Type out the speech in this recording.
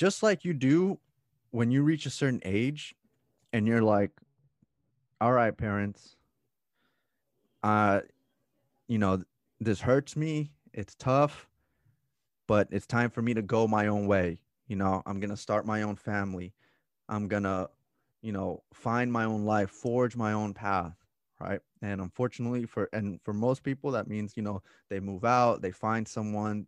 just like you do when you reach a certain age and you're like, all right, parents, uh, you know, this hurts me. It's tough, but it's time for me to go my own way. You know, I'm going to start my own family. I'm going to you know, find my own life, forge my own path, right? And unfortunately for and for most people that means, you know, they move out, they find someone,